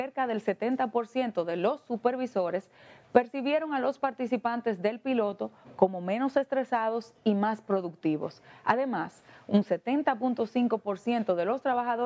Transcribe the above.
cerca del 70% de los supervisores percibieron a los participantes del piloto como menos estresados y más productivos. Además, un 70.5% de los trabajadores